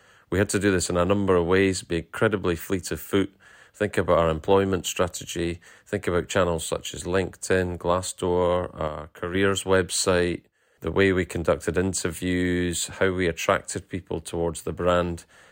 We had to do this in a number of ways, be incredibly fleet of foot, think about our employment strategy, think about channels such as LinkedIn, Glassdoor, our careers website, the way we conducted interviews, how we attracted people towards the brand.